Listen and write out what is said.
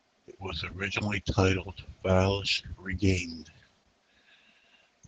It was originally titled, "Valis Regained".